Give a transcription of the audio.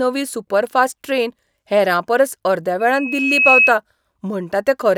नवी superfast train हेरांपरस अर्द्या वेळान दिल्ली पावता म्हणटा तें